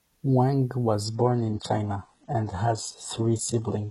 Wang was born in China, and has three siblings.